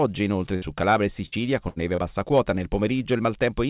piogge inoltre su Calabria e Sicilia con neve a bassa quota. Nel pomeriggio il maltempo